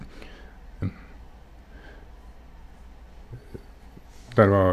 Der var...